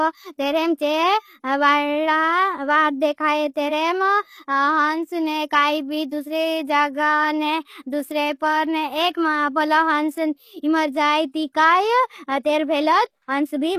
तेरेम जे वाल्डा वाल्ड देखाये। तेरेम हन्सने काई भी दूसरे जगने, दूसरे परने एक पल हन्सन इमर जाए। ती काई, तेरे भेले हन्स भी